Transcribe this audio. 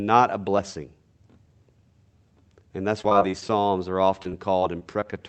not a blessing. And that's why these Psalms are often called imprecatory